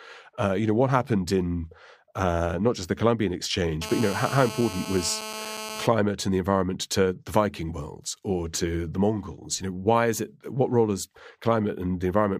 Uh, you know, what happened in uh, not just the Columbian Exchange, but you know, how, how important was climate and the environment to the Viking worlds or to the Mongols? You know, why is it? What role has climate and the environment